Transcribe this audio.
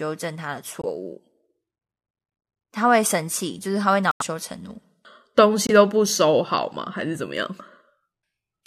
纠正他的错误。他会生气，就是他会恼羞成怒。东西都不收好吗？还是怎么样？